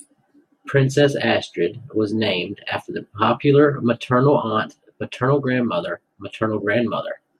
Princess Astrid was named after the popular maternal aunt, paternal grandmother, maternal grandmother.